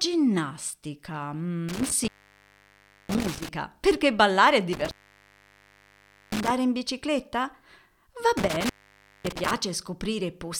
ginnastica? Mm, musica, perché ballare è Andare in bicicletta? Va piace scoprire posti